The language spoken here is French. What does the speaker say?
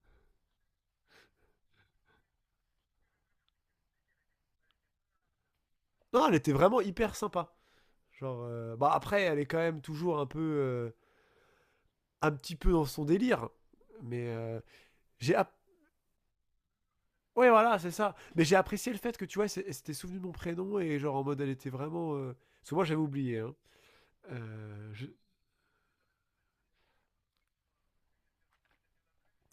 Non, elle était vraiment hyper sympa. Genre, euh, bah après, elle est quand même toujours un peu, euh, un petit peu dans son délire. Mais euh, j'ai, app- ouais voilà, c'est ça. Mais j'ai apprécié le fait que tu vois, c'est- elle s'était souvenue de mon prénom et genre en mode, elle était vraiment. euh, Parce que moi, j'avais oublié. hein. Euh, je-